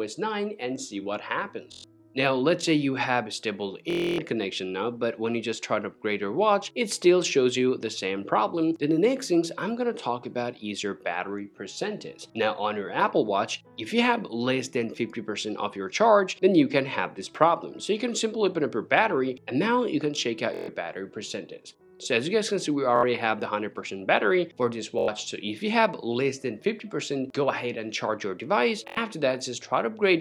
9 and see what happens. Now, let's say you have a stable internet connection now, but when you just try to upgrade your watch, it still shows you the same problem. Then the next things I'm gonna talk about is your battery percentage. Now, on your Apple Watch, if you have less than 50% of your charge, then you can have this problem. So you can simply open up your battery and now you can check out battery percentage. So as you guys can see, we already have the 100% battery for this watch. So if you have less than 50%, go ahead and charge your device. After that, just try to upgrade